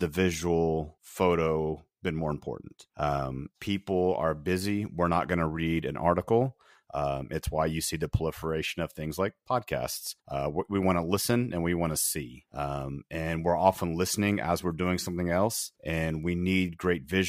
the visual photo been more important. Um, people are busy. We're not going to read an article. Um, it's why you see the proliferation of things like podcasts. Uh, we, we want to listen and we want to see. Um, and we're often listening as we're doing something else. And we need great visual